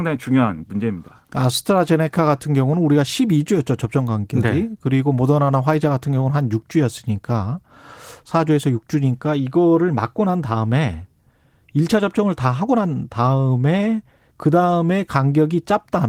상당히 중요한 문제입니다. 그러니까 아스트라제네카 같은 경우는 우리가 12주였죠 접종 간격이 네. 그리고 모더나나 화이자 같은 경우는 한 6주였으니까 4주에서 6주니까 이거를 맞고 난 다음에 1차 접종을 다 하고 난 다음에 그 다음에 간격이 짧다면